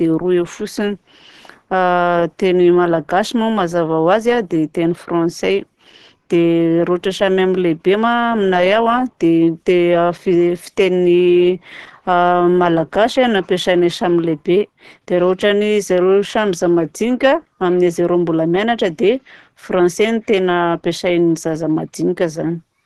dia roa eo fotsiny: a teny malagasy moa mazava ho azy a, dia teny frantsay. Dia raha ohatra samy amin'ny lehibe ma aminay ao a, dia fiteny malagasy a no ampiasaignay samy lehibe. Dia raha ôtrany zareo samy zaza majinika, amin'ny zareo mbola mianatra dia français no tena ampiasain'ny zaza majinika zany.